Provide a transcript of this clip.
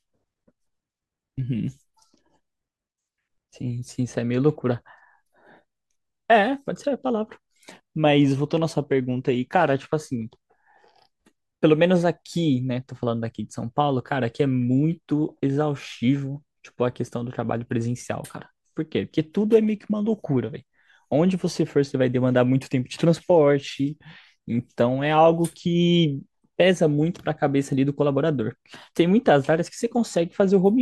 Uhum. Sim, sim, isso é meio loucura. É, pode ser a palavra. Mas voltando à sua pergunta aí, cara, tipo assim, pelo menos aqui, né? Tô falando daqui de São Paulo, cara, aqui é muito exaustivo, tipo, a questão do trabalho presencial, cara. Por quê? Porque tudo é meio que uma loucura, velho. Onde você for, você vai demandar muito tempo de transporte. Então, é algo que pesa muito pra cabeça ali do colaborador. Tem muitas áreas que você consegue fazer o home